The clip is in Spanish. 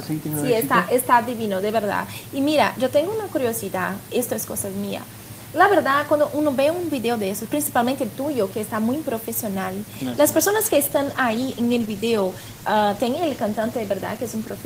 seguir teniendo éxito. Sí, está, está divino, de verdad. Y mira, yo tengo una curiosidad, esto es cosas mía, la verdad, cuando uno ve un video de eso, principalmente el tuyo, que está muy profesional, las personas que están ahí en el video, uh, tienen el cantante de verdad que es un